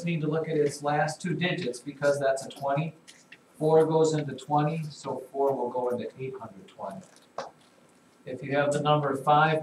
need to look at its last two digits because that's a 20 Four goes into twenty, so four will go into eight hundred twenty. If you have the number five